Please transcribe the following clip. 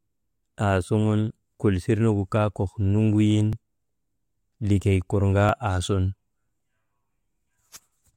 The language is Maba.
aasuŋun kulsir nugu kaa kok nuŋuyin, likey kurŋaa aasun,